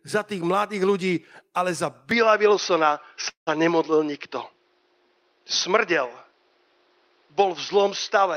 za tých mladých ľudí, ale za Billa Wilsona sa nemodlil nikto. Smrdel. Bol v zlom stave.